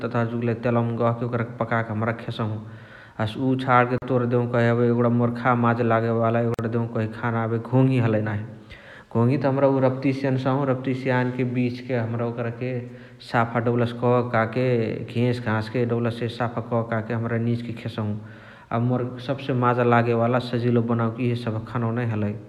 ततहर जुग तेलवमा गहके ओकरके पकके हमरा खेसहु । हसे उअ छाणके तोर देउकही एबे एगुणा मोर ख माजा लागेवाल एगुणा देउकही खाना एबे घोङ्ही हलइ नाही । घोङ्ही त हमरा उ रपतिसे एन्साहु । रपतिसे यान्के बिछके हमरा वोकरके साफा डौलसे ककाके घेस घासके डौलसे साफा ककाके हमरा निझके खेसहु । अब मोर सब्से माजा लागेवाला सजिलो बनवोके इए सबह खानवा नै हलइ